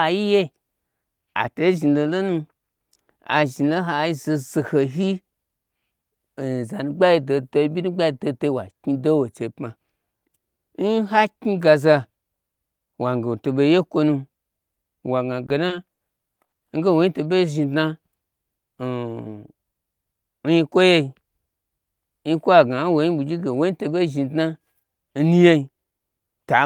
hayiye atei zhnilo lonum azhnilo nihayi zoho zohoyi n zanugbayi doho doho ɓyi nugbai doho doho wa kuyi do woi chei pma, n ha kuyi gara wagna ge wuto ɓo ye kwo num, wagnage na nge woin to ɓei zhni dnam n nyi kwo yei yi kwo'a gna nwoin ɓwugyi woin toɓo zhni dna n nuyei to